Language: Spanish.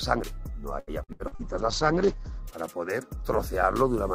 sangre, no haya primero quitar la sangre para poder trocearlo de una